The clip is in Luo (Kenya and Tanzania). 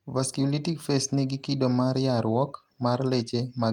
vasculitic phase ni gi kido mar yarruok mar leche mag